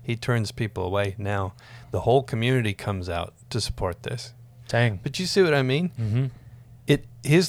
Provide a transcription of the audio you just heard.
He turns people away. Now the whole community comes out to support this. Dang. But you see what I mean? Mm-hmm. It his